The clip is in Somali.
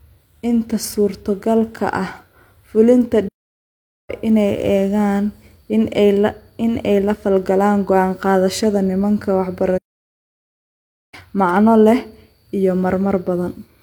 Inta suurtogalka ah, fulinta in ay eegaan in ay la falgalaan go'aan-qaadayaasha nidaamka waxbarashada macno leh, iyo marar badan.